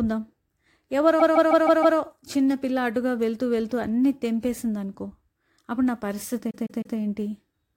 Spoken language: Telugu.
అనుకుందాం ఎవరో చిన్న పిల్ల అటుగా వెళ్తూ వెళ్తూ అన్నీ తెంపేసింది అనుకో అప్పుడు నా పరిస్థితి ఏంటి